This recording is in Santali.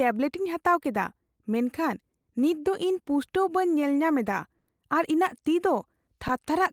ᱴᱮᱵᱞᱮᱴᱤᱧ ᱦᱟᱛᱟᱣ ᱠᱮᱫᱟ, ᱢᱮᱱᱠᱷᱟᱱ ᱱᱤᱛ ᱫᱚ ᱤᱧ ᱯᱩᱥᱴᱟᱹᱣ ᱵᱟᱹᱧ ᱧᱮᱞᱧᱟᱢ ᱮᱫᱟ ᱟᱨ ᱤᱧᱟᱹᱜ ᱛᱤ ᱫᱚ ᱛᱷᱟᱨᱛᱷᱟᱨᱟᱜ